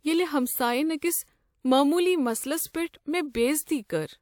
ییٚلہ ہمساین أکس معموٗلی مسلس پٮ۪ٹھ مےٚ بےعزتی کٔر۔